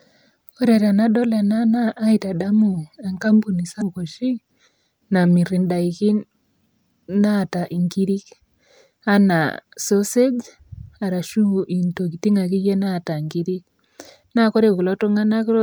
Ore tenadol ena naa aaitadamu enkampuni sapuk oshi nimir inaidikin naata inkirri, enaa sorsage arashu intokitin akeyie naata inkiri naa ore kulo tunganak